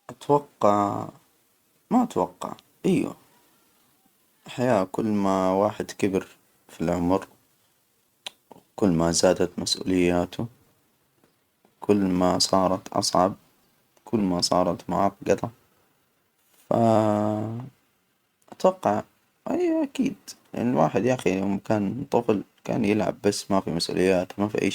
أتوقع ما أتوقع. أيوه، الحياة، كل ما واحد كبر في العمر، كل ما زادت مسؤولياته، كل ما صارت أصعب، كل ما صارت معجدة. ف أتوقع إي أكيد، يعني الواحد يا أخي يوم كان طفل كان يلعب، بس ما في مسؤوليات، ما في أي